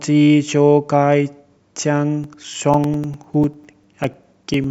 Soh Kay Siang Song Hoot